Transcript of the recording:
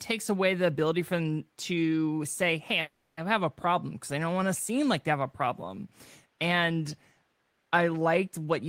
takes away the ability for them to say, hey, I have a problem because they don't want to seem like they have a problem. And I liked what you